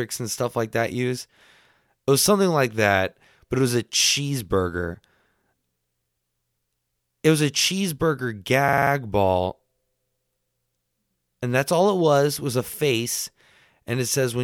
and stuff like that use? It was something like that, but it was a cheeseburger. It was a cheeseburger gag ball. And that's all it was was a face and it says when